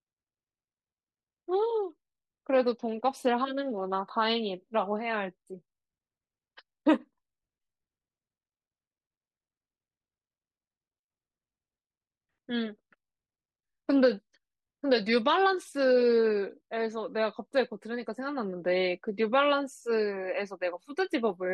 그래도 돈값을 하는구나. 다행이라고 해야 할지. 음. 근데, 근데 뉴발란스에서 내가 갑자기 그거 들으니까 생각났는데, 그 뉴발란스에서 내가 후드 집업을